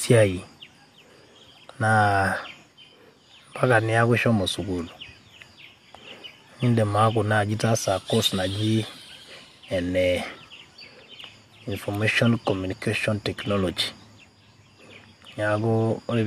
siai naa mpaka neeku ishomo sukuul nindim aaku nai itaasa course naji Information Communication Technology, neeku kore